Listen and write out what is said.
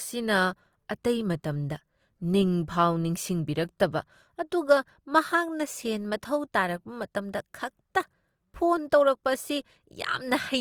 ꯑꯁꯤꯅ ꯑꯇꯩ ꯃꯇꯝꯗ ꯅꯤꯡꯐꯥꯎ ꯅꯤꯡꯁꯤꯡꯕꯤꯔꯛꯇꯕ ꯑꯗꯨꯒ ꯃꯍꯥꯛꯅ ꯁꯦꯟ ꯃꯊꯧ ꯇꯥꯔꯛꯄ ꯃꯇꯝꯗ ꯈꯛꯇ ꯐꯣꯟ ꯇꯧꯔꯛꯄ ꯑꯁꯤ ꯌꯥꯝꯅ